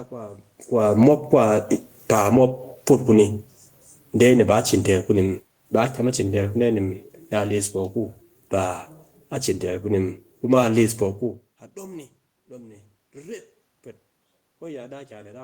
ku a, ku a mop ku a paa mop put put ku ni ba in tel ku ni muw. ba a kyam a cin tel ku dee ni muw, ni a liis poo ku ba a cin tel ku muw, kuma liis poo ku a dom ni, a dom ni riret pwet, ko yi daa ki a ne dang